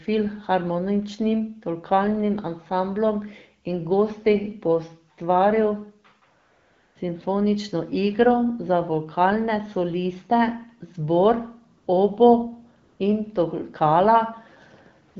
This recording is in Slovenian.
Filharmoničnim tolkalnim ansamblom in gosti poustvaril simfonično igro za vokalne soliste, zbor, oboo in tolkala